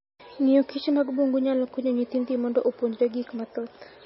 Ng'iyo Kich mag bungu nyalo konyo nyithindi mondo opuonjre gik mathoth.